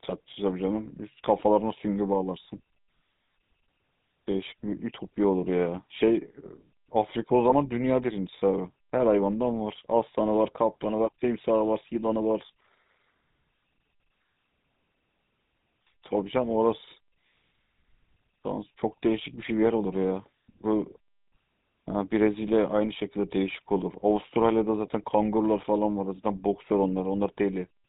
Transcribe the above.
tatlısı canım. Üst kafalarına süngü bağlarsın. Değişik bir ütopya olur ya. Şey Afrika o zaman dünya birincisi abi. Her hayvandan var. Aslanı var, kaplanı var, timsahı var, yılanı var. Tabii canım orası. Tamam, çok değişik bir şey bir yer olur ya. Bu ha, Brezilya aynı şekilde değişik olur. Avustralya'da zaten kangurular falan var. Zaten boksör onlar. Onlar deli.